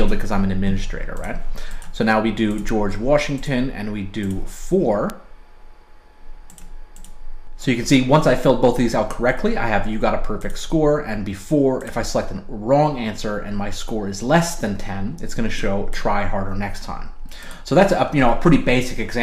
because I'm an administrator, right? So now we do George Washington, and we do four. So you can see once I filled both these out correctly, I have you got a perfect score. And before, if I select the wrong answer and my score is less than 10, it's gonna show try harder next time. So that's a you know a pretty basic example,